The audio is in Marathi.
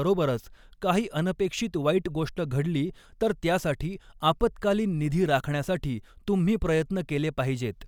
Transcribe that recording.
असण्याबरोबरच, काही अऩपेक्षित वाईट गोष्ट घडली तर त्यासाठी आपत्कालीन निधी राखण्यासाठी तुम्ही प्रयत्न केले पाहिजेत.